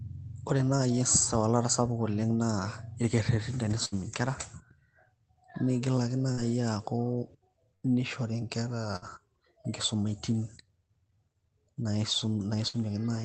Ore nai esawalari sapuk oleng naa rkererin teneisumi nkera nigilari nai aaku nishori nkera nkisumaitin naisum naisumieki nai